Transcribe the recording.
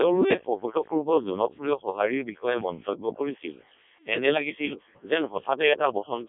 নেহৰুৱে অভূতপূৰ্ব জনপ্ৰিয় সঁহাৰিৰ বিষয়ে মন্তব্য কৰিছিল, "এনে লাগিছিল যেন হঠাতে এটা বসন্ত